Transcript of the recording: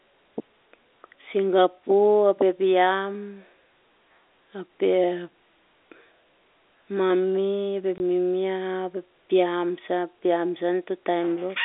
singapu ap ep yam ep mami ap ep mimia ap ep piam sah, piam sah on toh taem rop